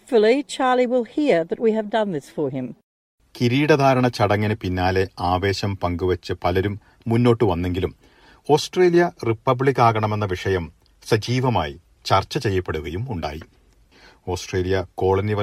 hopefully, Charlie will hear that we have done this for him. കിരീടധാരണ ചടങ്ങിന് പിന്നാലെ ആവേശം പങ്കുവച്ച് പലരും മുന്നോട്ട് വന്നെങ്കിലും ഓസ്ട്രേലിയ റിപ്പബ്ലിക് ആകണമെന്ന വിഷയം സജീവമായി ചർച്ച ചെയ്യപ്പെടുകയും ഉണ്ടായി ഓസ്ട്രേലിയ